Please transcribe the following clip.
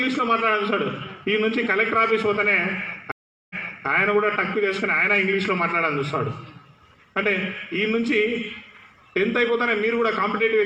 ఇంగ్లీష్లో మాట్లాడాలి చూస్తాడు ఈ నుంచి కలెక్టర్ ఆఫీస్ పోతానే ఆయన కూడా టక్కు చేసుకుని ఆయన ఇంగ్లీష్లో మాట్లాడాలని చూస్తాడు అంటే ఈ నుంచి టెన్త్ అయిపోతానే మీరు కూడా కాంపిటేటివ్